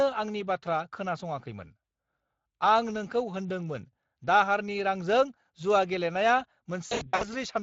आंनि बाथ्रा खोनासङाखैमोन? आं नोंखौ होन्दोंमोन दाहारनि रांजों जुआ गेलेनाया मोनसे गाज्रि